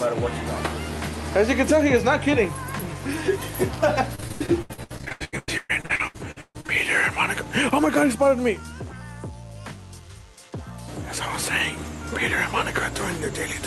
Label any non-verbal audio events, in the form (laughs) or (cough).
matter what you got. As you can tell, he is not kidding. (laughs) As you can see right now, Peter and Monica. Oh my god, he spotted me! I was saying, Peter and Monica are doing their daily